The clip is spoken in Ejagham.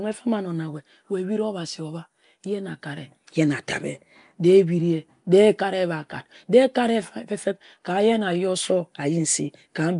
We bhiri Obasi o-ba, ye na akare, ye na atabe, de-e ehbiri-ye. De-e ekari ye ekub fe-feb ka ye na ari oso